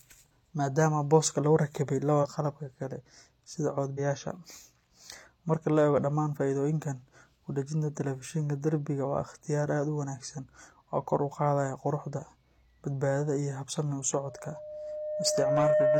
maadaama booska lagu rakibay la qalabka kale sida codbaahiyeyaasha. Marka la eego dhammaan faa’iidooyinkan, kudajinta telefishenka darbiga waa ikhtiyaar aad u wanaagsan oo kor u qaadaya quruxda, badbaadada iyo habsami u socodka isticmaalka